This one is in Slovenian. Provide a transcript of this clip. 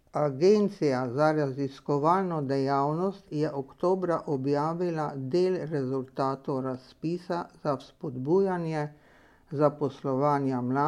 Agencija za raziskovalno dejavnost je oktobra objavila del rezultatov razpisa za spodbujanje zaposlovanja